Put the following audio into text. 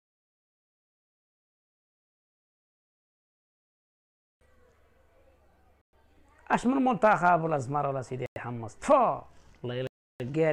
اش من منتخب ولا زمر ولا سيدي حمص طفو الله يلقى